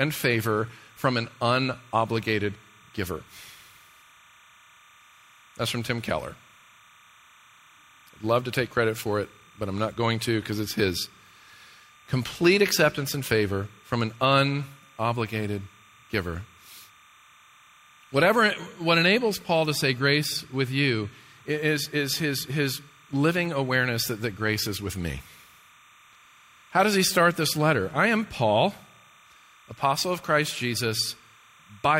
and favor from an unobligated giver. That's from Tim Keller. I'd love to take credit for it, but I'm not going to because it's his. Complete acceptance and favor from an unobligated giver. Whatever, what enables Paul to say grace with you is, is his, his living awareness that, that grace is with me. How does he start this letter? I am Paul, apostle of Christ Jesus, by